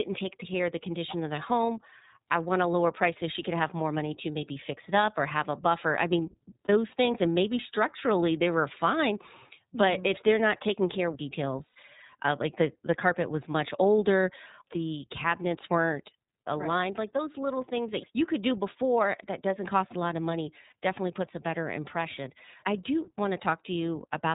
didn't take care of the condition of their home, I want a lower price so she could have more money to maybe fix it up or have a buffer. I mean, those things, and maybe structurally they were fine, but mm-hmm. if they're not taking care of details, uh, like the the carpet was much older, the cabinets weren't aligned, right. like those little things that you could do before that doesn't cost a lot of money, definitely puts a better impression. I do want to talk to you about